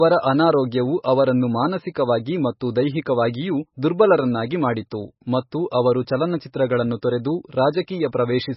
ಅವರ ಅನಾರೋಗ್ಯವು ಅವರನ್ನು ಮಾನಸಿಕವಾಗಿ ಮತ್ತು ದೈಹಿಕವಾಗಿಯೂ ದುರ್ಬಲರನ್ನಾಗಿ ಮಾಡಿತು ಮತ್ತು ಅವರು ಚಲನಚಿತ್ರಗಳನ್ನು ತೊರೆದು ರಾಜಕೀಯ ಪ್ರವೇಶಿಸಲು